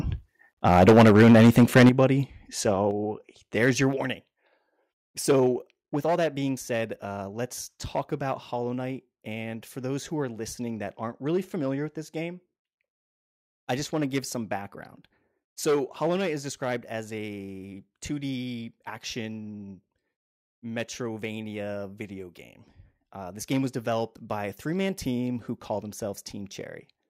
Uh, I don't want to ruin anything for anybody. So there's your warning. So, with all that being said, uh, let's talk about Hollow Knight. And for those who are listening that aren't really familiar with this game, I just want to give some background. So, Hollow Knight is described as a 2D action Metroidvania video game. Uh, this game was developed by a three man team who call themselves Team Cherry.